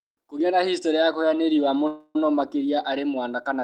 Kũgĩa na hĩstorĩ ya kũhĩa nĩ riũwa mũno, makĩria arĩ mwana kana